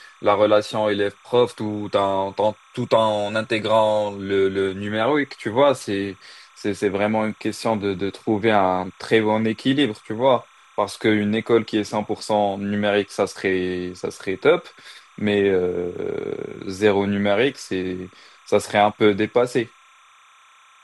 la relation élève-prof tout en, en- tout en intégrant le, le numérique, tu vois, c'est, c'est, c'est vraiment une question de, de trouver un très bon équilibre, tu vois, parce qu'une école qui est 100% numérique, ça serait, ça serait top mais euh, zéro numérique, c'est, ça serait un peu dépassé.